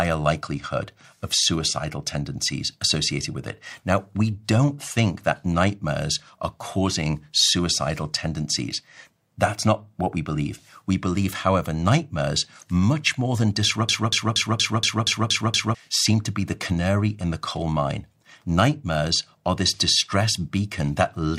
likelihood of suicidal tendencies associated with it. Now, we don't think that nightmares are causing suicidal tendencies. That's not what we believe. We believe, however, nightmares, much more than disrupted seem to be the canary in the coal mine Nightmares are this distress beacon that